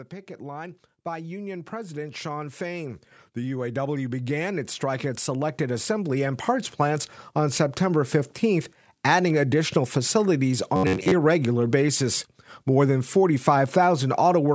the picket line by union president Shawn Fain. The UAW began its strike at selected assembly and parts plants on September 15th, adding additional facilities on an irregular basis. More than 45,000 auto